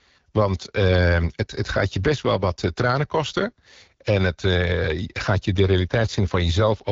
Want ehm, het, het, gaat je best wel wat eh, tranen kosten. En het eh, gaat je de realiteitszin van jezelf